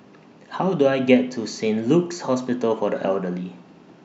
How Do I get to Saint Luke's Hospital For The Elderly